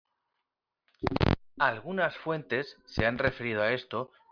Algunas fuentes se han referido a esto